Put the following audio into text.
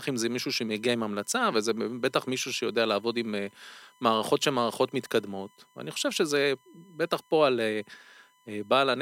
אם זה מישהו שמגיע עם המלצה, וזה בטח מישהו שיודע לעבוד עם מערכות שהן מערכות מתקדמות. אני חושב שזה בטח פה על בעל